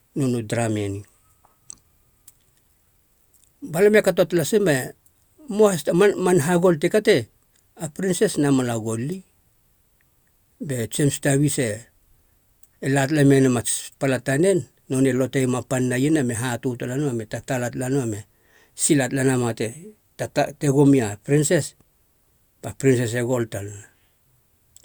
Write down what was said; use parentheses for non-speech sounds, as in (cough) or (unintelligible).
nonu trame ni. Balam e kato talasim, (unintelligible) a man hagol ti kati a prinses na mala gol ii. Be jamis tabis e la tala menama ats pala tanen, nonei e loteiema a pan nen a iena me hatö tala nama me tataala tala nama me sila tala nama (unintelligible) te gum ia prinses ba prinses e gol talana,